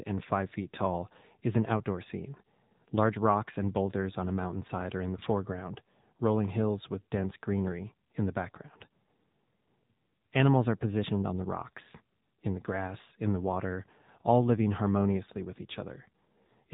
and five feet tall, is an outdoor scene. Large rocks and boulders on a mountainside are in the foreground, rolling hills with dense greenery in the background. Animals are positioned on the rocks, in the grass, in the water, all living harmoniously with each other. It